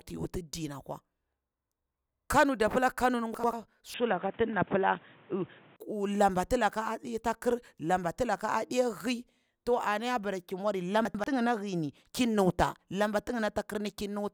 ti wutu dini kwa. Kano da pala kano ni gwa sulaka kwa, lumbatu laka ade ta kar, lumbatu laka ade hyi, to ana ya bara ki mwari, ta lambatu ana yakwa bara ki nuta lambatu na kir ki nuta,